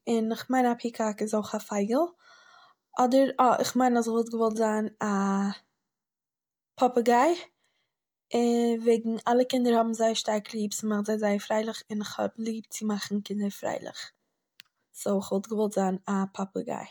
און איך מיין א פיקאק איז אויך א פייגל, אדער אה, איך מיין אז איך וואלט געוואלט זיין א פאפעגיי, און וועגן אלע קינדער האבן זייער שטארק ליב, ס'מאכט זיי זייער פריילעך, און איך האב ליב צו מאכן קינדער פריילעך, סו איך וואלט געוואלט זיין א פאפעגיי